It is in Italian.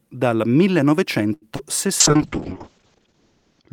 dal 1961.